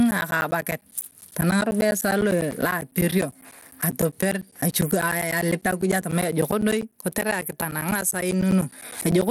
akaa baket. Tanang’arobo esaa laperio, atoper, elip akuj atama ejok noi kotere akitang ng’asain nu, ejok